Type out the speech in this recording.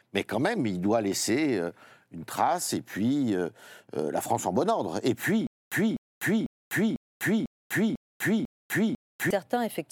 mais quand même, il doit laisser euh, une trace et puis euh, euh, la France en bon ordre et puis certain effectivement,